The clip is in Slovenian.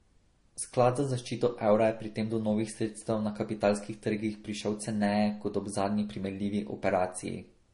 Sklad za zaščito evra je pri tem do novih sredstev na kapitalskih trgih prišel ceneje kot ob zadnji primerljivi operaciji.